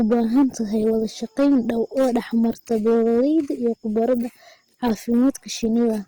u baahan tahay wada shaqayn dhow oo dhex marta beeraleyda iyo khubarada caafimaadka shinnida.